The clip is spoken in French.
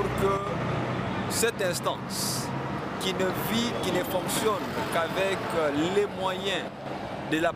que cette instance qui ne vit, qui ne fonctionne qu'avec euh, les moyens de la